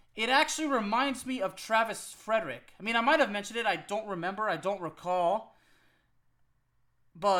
It actually reminds me of Travis Frederick. I mean, I might have mentioned it. I don't remember. I don't recall. But